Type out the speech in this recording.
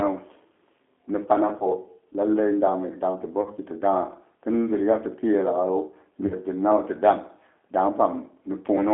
wu ni pana ko lallai dang meh dang ti boes ki ti dangha tin bi riga ti piye laaghaiyu ye binna wu ti aang, dang pang ni pung